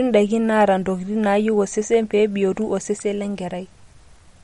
ndaiki naata intokitin naayieu osesen pee ebiotu osesen lenkerai